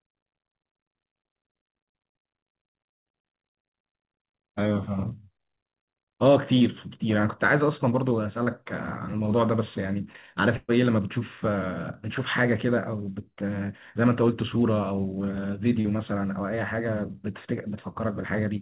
ايوه فاهم اه كتير كتير انا كنت عايز اصلا برضو اسالك آه، عن الموضوع ده بس يعني عارف اللي هو ايه لما بتشوف آه، بتشوف حاجه كده او بت آه، زي ما انت قلت صوره او آه، فيديو مثلا او اي حاجه بتفتكر بتفكرك بالحاجه دي